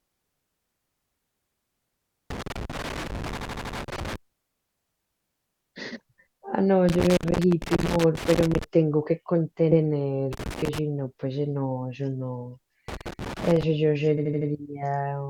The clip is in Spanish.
Ah, no, yo soy re hippie, amor, pero me tengo que contener porque si no, pues eh, no, yo no. Eso yo sería.